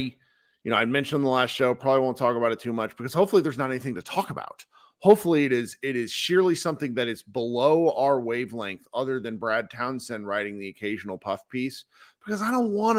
you know, I mentioned in the last show. Probably won't talk about it too much because hopefully there's not anything to talk about. Hopefully it is it is sheerly something that is below our wavelength, other than Brad Townsend writing the occasional puff piece. Because I don't want